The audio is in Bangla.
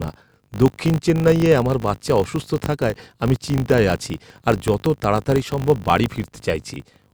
না, দক্ষিণ চেন্নাইয়ে আমার বাচ্চা অসুস্থ থাকায় আমি চিন্তায় আছি আর যত তাড়াতাড়ি সম্ভব বাড়ি ফিরতে চাইছি।